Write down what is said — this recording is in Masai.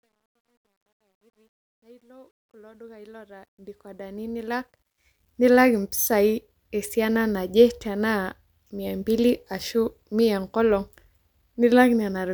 nitumoki alak akiti, naa ilo kulo dukai laata decodani nilak impisai esiana naje tenaa mia mbili enaa mia enkolong', nilak niana